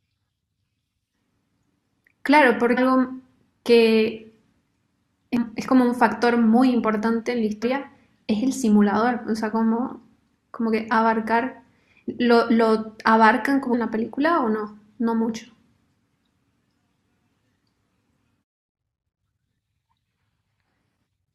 Claro, porque algo que es, es, como un factor muy importante en la historia es el simulador, o sea, como, como que abarcar, lo, lo abarcan como en la película o no, no mucho.